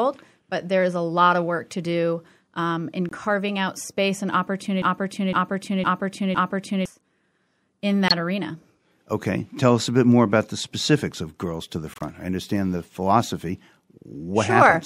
but there is a lot of work to do um, in carving out space and opportunity in that arena. Okay, tell us a bit more about the specifics of Girls to the Front. I understand the philosophy. What sure.